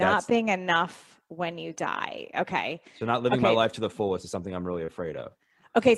That's, being enough when you die. Okay. So not living okay. my life to the fullest is something I'm really afraid of. Okay,